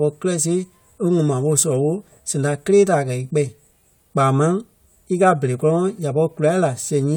pɔri kirɛ siɣe e ŋuŋ ma ɓo sɔlɔ ɓo sɛŋ da kélee da a kɛ̀ í kpɛ̂. Kpaa máŋ i kaa a berei kɔ́lɔŋɔɔ ya pɔri kula la sɛŋ nyii